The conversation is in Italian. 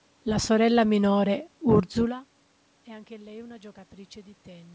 La sorella minore, Urszula, è anche lei una giocatrice di